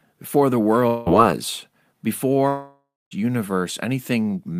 Before the world was, before universe, anything